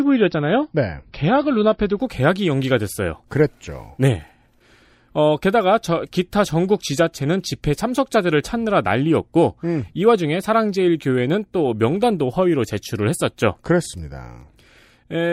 15일이었잖아요. 네. 계약을 눈앞에 두고 계약이 연기가 됐어요. 그랬죠. 네. 어, 게다가 저, 기타 전국 지자체는 집회 참석자들을 찾느라 난리였고, 음. 이 와중에 사랑제일교회는 또 명단도 허위로 제출을 했었죠. 그렇습니다.